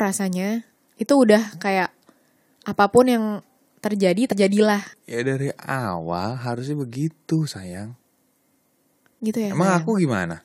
ngerasanya itu udah kayak apapun yang terjadi terjadilah ya dari awal harusnya begitu sayang gitu ya emang sayang? aku gimana